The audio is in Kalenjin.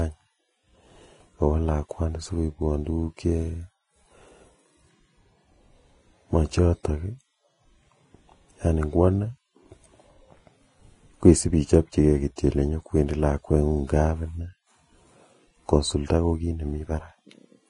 any kawa lakwani si koipwa tuguk che machotok i, yani ngowan i koisipchopchigei kole nyu kowendi lakweng'ung kaaune kosulda ko kiit ne mk parak.